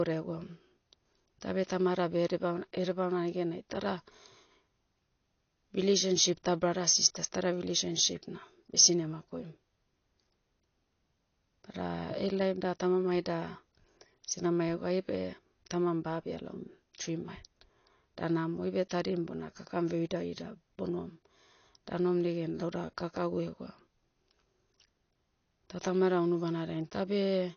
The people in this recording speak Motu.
egwam, tabe tamada beh edebamana- edebamana negenai teda, relationship ta bradas sisters tada relationship na, besine makoim. Tada, ahelaim da, sinamai ego oibe, tamam ba abia laom, tri mile. Da namo oibe tadim bona kakam verida ida bonohom. Danohom negen lauda kakagu egwa, ta tamada unubana dain tabe,